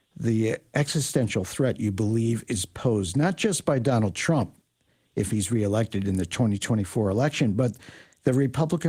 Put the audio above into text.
the existential threat you believe is posed, not just by Donald Trump, if he's reelected in the 2024 election, but the Republican